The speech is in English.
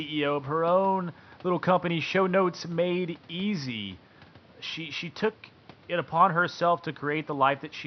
CEO of her own little company, Show Notes Made Easy. She, she took it upon herself to create the life that she